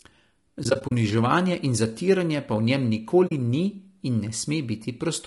Za poniževanje in zatiranje pa v njem nikoli ni in ne sme biti